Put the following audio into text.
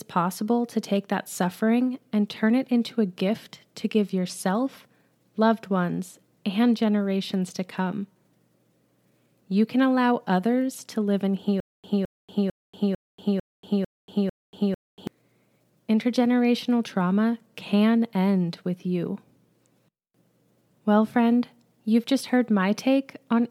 possible to take that suffering and turn it into a gift to give yourself, loved ones, and generations to come. You can allow others to live and heal Intergenerational trauma can end with you. Well, friend, you've just heard my take on